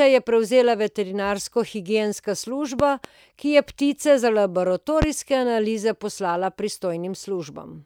je prevzela veterinarsko higienska služba, ki je ptice za laboratorijske analize poslala pristojnim službam.